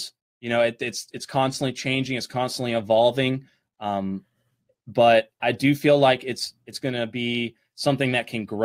You know, it, it's it's constantly changing, it's constantly evolving. Um, but I do feel like it's it's going to be something that can